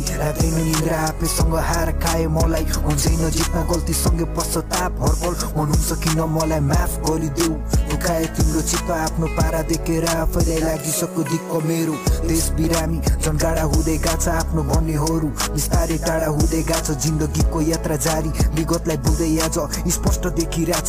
राख्दैन निन्द्र आफैसँग हार खाए मलाई हुन्छैन जित्न गल्तीसँगै पश्चाताप हर्पल हुनुहुन्छ किन मलाई माफ गरिदेऊ दुखाए तिम्रो चित्त आफ्नो पारा देखेर आफैलाई लागिसक्यो दिक्क मेरो देश बिरामी झन्काडा हुँदै गाछ आफ्नो भन्नेहरू बिस्तारै टाढा हुँदै गाछ जिन्दगीको यात्रा जारी विगतलाई बुझ्दै आज स्पष्ट देखिरहेको गरिरहेको